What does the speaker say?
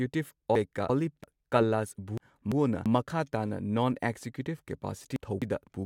ꯑꯣꯂꯤ ꯄꯦꯛꯀꯥ ꯀꯜꯂꯥꯁꯚꯨꯑꯣꯅ ꯃꯈꯥ ꯇꯥꯅ ꯅꯣꯟ ꯑꯦꯛꯖꯤꯀ꯭ꯌꯨꯇꯤꯞ ꯀꯦꯄꯥꯁꯤꯇꯤꯗ ꯊꯧ ꯄꯨꯒꯅꯤ꯫